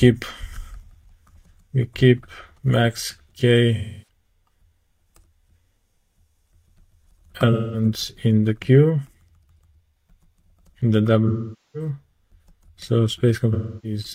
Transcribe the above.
keep we keep max k elements in the queue in the double so space complexity is